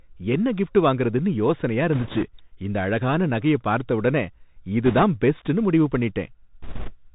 என்ன கிஃப்ட் வாங்குறதுனு யோசனையா இருந்துச்சு. இந்த அழகான நகைய பார்த்த உடனே இதுதான் பெஸ்ட்னு முடிவு பண்ணிட்டேன்.